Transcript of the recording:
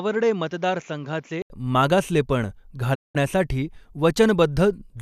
सावर्डे मतदारसंघाचे मागसलेपण घालवण्यासाठी वचनबध्द